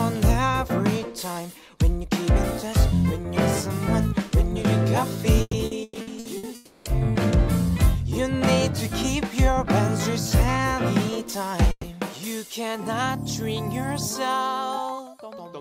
every time When you keep in touch, when you're someone When you drink coffee together You need to keep your boundaries anytime You cannot train yourself